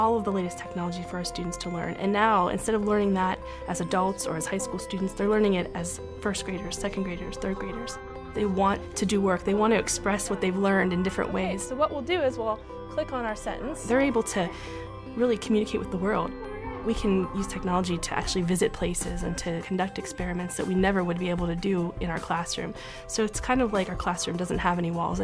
all of the latest technology for our students to learn, and now instead of learning that as adults or as high school students, they're learning it as first graders, second graders, third graders. They want to do work. They want to express what they've learned in different ways. Okay, so what we'll do is we'll click on our sentence. They're able to really communicate with the world. We can use technology to actually visit places and to conduct experiments that we never would be able to do in our classroom. So it's kind of like our classroom doesn't have any walls